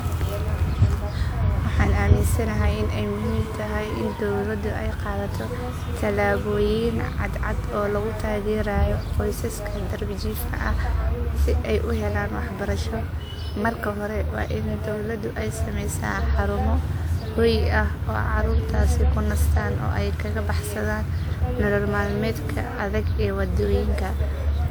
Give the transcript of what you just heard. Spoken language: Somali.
Waxaan aaminsanahay in ay muhiim tahay in dawladdu ay qaadato tallaabooyin cad cad oo lagu taageerayo qoysaska darbijiifka ah si ay u helaan waxbarasho. Marka hore waa in dawladdu ay sameysaa xarumo hoy ah oo carruurtaasi ku nastaan oo ay kaga baxsadaan nolol maalmeedka adag ee waddooyinka.